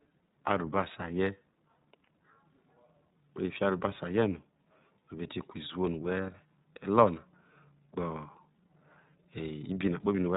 arubasa fihie wheje fi arubasa fihie no whe ue ti ku izuwono whe lona gbe ibi na kpobino whe